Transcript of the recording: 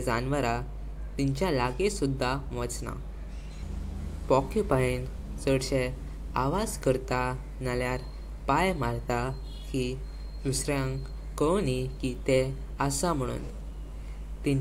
जनावर तिंचा लागी सुद्धा वाचना। पोरक्युपाइन चश्ये आवाज करता नालयार पाई मारता की दुसऱ्यांग करूनि की तेह असा म्हणून।